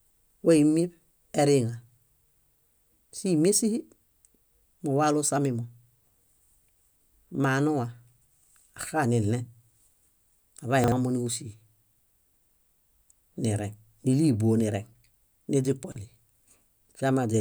wa ímieṗ eriŋa. Símiesihi mowalusamimom. Manuwa, axaa niɭen aḃailomo níġusii, nireŋ, níli búo nireŋ niźipuoli afiamiġaɭo